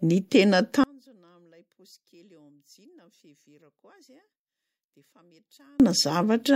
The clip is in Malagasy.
Ny tena tanjona am'lay paosy kely eo amin'ny jeans ny fiheverako azy a, de fametrahana zavatra